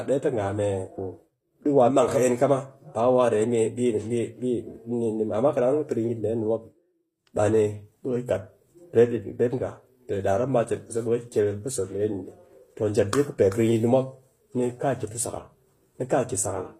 nga a mee di wa mang kɨ ennka ma amma kat dang ka piring yit ni dee ni mop ba ni be ka kat ret nga, pe ɗaar mop baa chet di ts ɓe ka kat ka so dee ni. Toh jep mbi kunpen piring yit ni mop kaa ki ta sakal, ni kaa ki sakal,